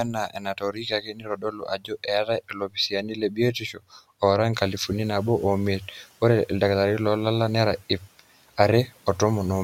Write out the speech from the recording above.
enaa enatoorikiaki neitodolu ajo eetai olopisaani lebiotishu oora enkalifu nabo oimiet, ore ildakitarini loolala nera ip are otomon